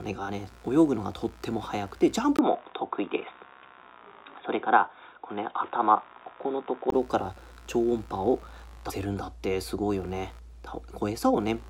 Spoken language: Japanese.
がね泳ぐのがとっても速くてジャンプも得意ですそれからこのね頭ここのところから超音波を出せるんだってすごいよねこう餌をね